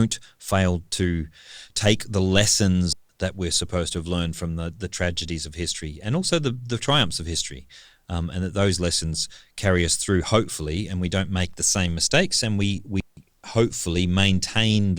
don't fail to take the lessons that we're supposed to have learned from the, the tragedies of history and also the, the triumphs of history um, and that those lessons carry us through, hopefully, and we don't make the same mistakes, and we we hopefully maintain